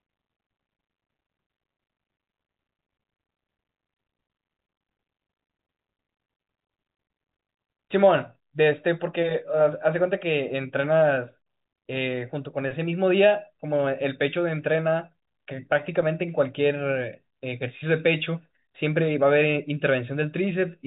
Simón, de este, porque haz- haz cuenta que entrenas eh, junto con ese mismo día, como el pecho de entrena, que prácticamente en cualquier eh, ejercicio de pecho, siempre va a haber eh, intervención del tríceps y